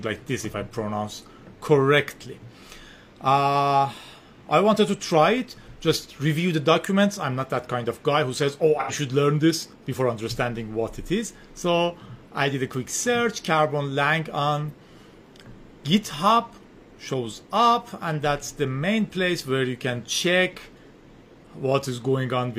like this if I pronounce correctly. Uh, I wanted to try it just review the documents. I'm not that kind of guy who says, oh, I should learn this before understanding what it is. So I did a quick search, Carbon Lang on GitHub shows up and that's the main place where you can check what is going on